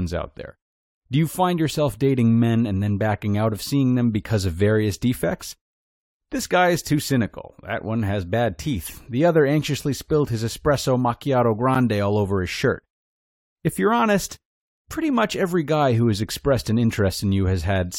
ones out there? Do you find yourself dating men and then backing out of seeing them because of various defects? This guy is too cynical. That one has bad teeth. The other anxiously spilled his espresso macchiato grande all over his shirt. If you're honest, pretty much every guy who has expressed an interest in you has had